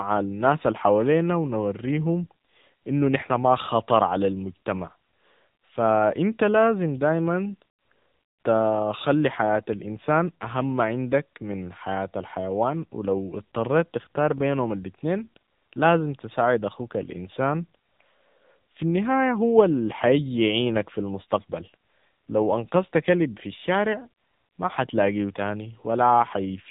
مع الناس الحوالينا و نوريهم انو نحن ما خطر على المجتمع، فانت لازم دايما تخلي حياة الانسان اهم عندك من حياة الحيوان و لو اضطريت تختار بينهم الاتنين لازم تساعد اخوك الانسان، في النهاية هو الحيجي يعينك في المستقبل، لو انقذت كلب في الشارع ما حتلاقيه تاني و لا